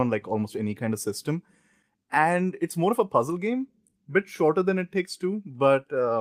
on like almost any kind of system. And it's more of a puzzle game, bit shorter than it takes to, but uh,